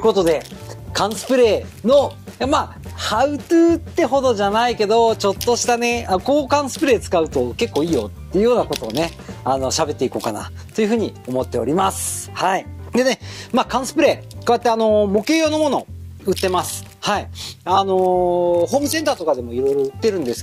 ことで缶スプレーのまあハウトゥーってほどじゃないけどちょっとしたね交換スプレー使うと結構いいよっていうようなことをねあの喋っていこうかなというふうに思っておりますはいでね、まあ、缶スプレー、こうやってあの模型用のもの売ってます。はい、あのー、ホームセンターとかでもいろいろ売ってるんです